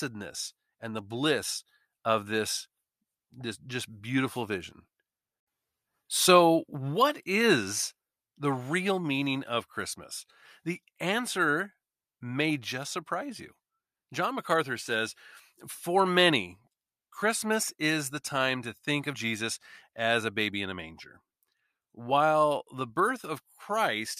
and the bliss of this this just beautiful vision. So, what is the real meaning of Christmas? The answer may just surprise you. John MacArthur says, For many, Christmas is the time to think of Jesus as a baby in a manger. While the birth of Christ